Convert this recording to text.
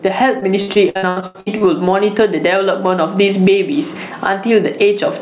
the health ministry announced IT would monitor the development of these babies until the age of